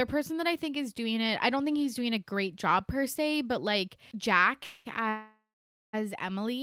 person that i think is doing it i don't think he's doing a great job per se but like jack as emily